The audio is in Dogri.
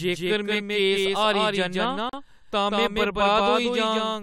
जेकर में केस हारी जन्नां तां में बर्बाद होई जाङ।